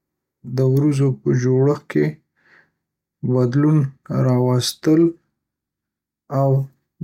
د وريځو په جوړښت کې بدلون راوستل او